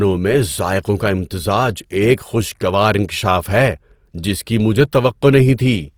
میں ذائقوں کا امتزاج ایک خوشگوار انکشاف ہے جس کی مجھے توقع نہیں تھی۔